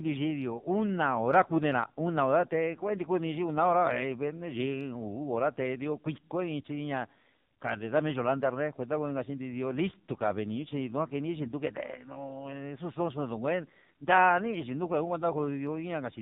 indi xhindiu una hora kudena una hora nde'e, diyuu una hora deinde, yii ndiu horaté ndii kuiko ndichiya kandii ndame yolanda nré kuenka nachidi listo kavinichi ndu ndiji nochini ne'e no'o xo'oxo ndongue ndanii chi nda ndajundoió naka chi